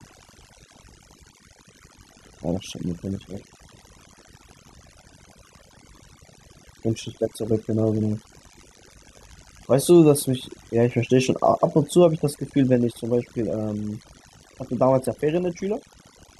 Ja, das stimmt natürlich, ja. Ich wünsche dich wäre zurück, genau, genau. Weißt du, dass mich, ja, ich verstehe schon, A- ab und zu habe ich das Gefühl, wenn ich zum Beispiel, ähm, hatte damals ja Ferien als Schüler